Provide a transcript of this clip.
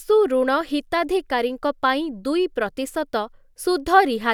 ଶିଶୁଋଣ ହିତାଧିକାରୀଙ୍କ ପାଇଁ ଦୁଇ ପ୍ରତିଶତ ସୁଧ ରିହାତି